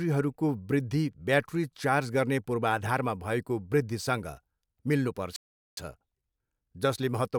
ब्याट्रीहरूको वृद्धि battery charge गर्ने पूर्वाधारमा भएको वृद्धिसँग मिल्नुपर्छ, जसले